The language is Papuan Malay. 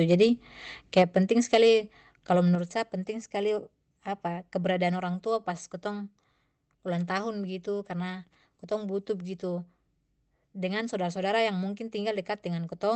jadi kaya penting skali kalo menurut sa penting skali keberadaan orang tua pas kitong ulang tahun begitu karna kitong butuh begitu, dengan sodara sodara yang mungkin tinggal dekat dengan kitong